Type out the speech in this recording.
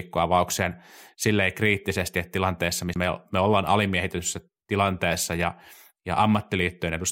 työviikkoavaukseen silleen kriittisesti, että tilanteessa, missä me, me ollaan alimiehityssä tilanteessa ja, ja ammattiliittojen